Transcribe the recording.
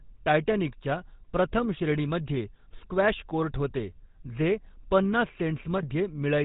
टायटॅनिकच्या प्रथम श्रेणीमध्ये squash court होते, जे पन्नास सेंट्समध्ये मिळायचे.